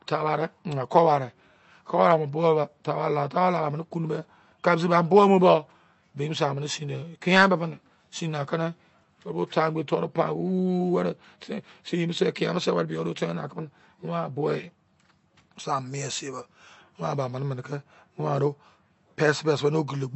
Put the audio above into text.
taware, mh akọware. Akọwar e amọ bụo bọ tạware la dọ. Amini kunu be. Tabiree amọ bụọ bu bọ iye mose a mo mie do. Ekiaan bịbị nị sin na. Kịnị yo bọ tangbei toru pua, wooḷ ser bose, ekidan bosẹ weri biyọ du̱o te̱i waki buanbọei. Bịsị bra a momie sin bo. Wani bẹ amini mini kị wan dụọ pẹsị-peri mịnị ogele